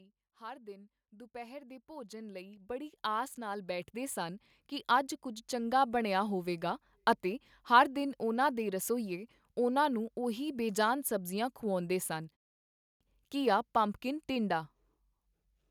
ਜੀ ਹਰ ਦਿਨ ਦੁਪਹਿਰ ਦੇ ਭੋਜਨ ਲਈ ਬੜੀ ਆਸ ਨਾਲ ਬੈਠਦੇ ਸਨ ਕੀ ਅੱਜ ਕੁੱਝ ਚੰਗਾ ਬਣਿਆ ਹੋਵੇਗਾ ਅਤੇ ਹਰ ਦਿਨ ਉਨ੍ਹਾਂ ਦੇ ਰਸੋਈਏ, ਉਨ੍ਹਾਂ ਨੂੰ ਉਹੀ ਬੇਜਾਨ ਸਬਜ਼ੀਆਂ ਖੁਆਉਂਦੇ ਸਨ ਘੀਆ, ਪੰਪਕਿੰਨ, ਟਿੰਡਾ।